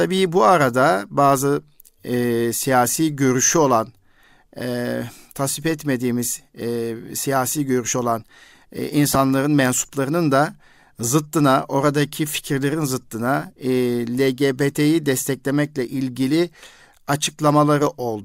Tabii bu arada bazı e, siyasi görüşü olan, e, tasvip etmediğimiz e, siyasi görüşü olan e, insanların mensuplarının da zıttına, oradaki fikirlerin zıttına e, LGBT'yi desteklemekle ilgili açıklamaları oldu.